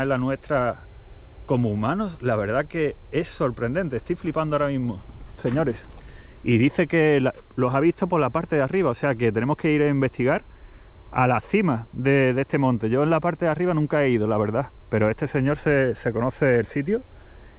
en la nuestra como humanos, la verdad que es sorprendente. Estoy flipando ahora mismo, señores. Y dice que los ha visto por la parte de arriba, o sea que tenemos que ir a investigar a la cima de, este monte. Yo en la parte de arriba nunca he ido, la verdad. Pero este señor se, se conoce el sitio